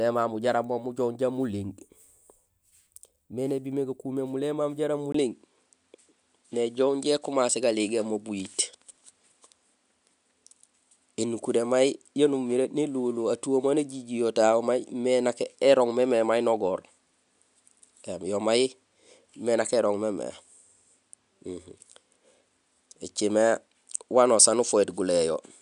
mamu jaraam mujoow jaraam muling. Mé nébimé gakuméén mulé mamu jaraam muling néjoow inja ékumasé galigéén mo buyiit. Ēnukurén may yaan umiré néluwo luwo, atuhee may najijiyo tahu may mé nak érooŋ mémé may nogoor éém yo may mé nak érooŋ mémé, écimé wanusaan ufoyut guléyo.